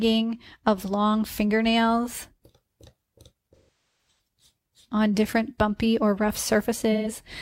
dragging of long fingernails, on different bumpy or rough surfaces,